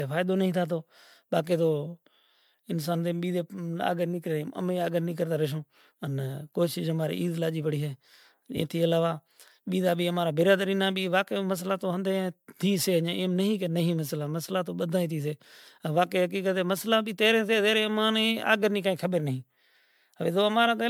طرف چم کہ زے بھی کرے اماری برادری وچاری کرے ہندوکار کرے زے ناں زیتلی پوہچ سے وچارا کو بھنڈارا کریں کو پانڑی وغیرہ پیورائیں، پنڑ اصل میں